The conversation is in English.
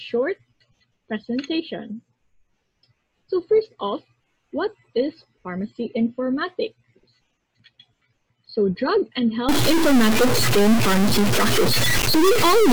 short presentation. So first off, what is pharmacy informatics? So drug and health informatics in pharmacy practice. So we all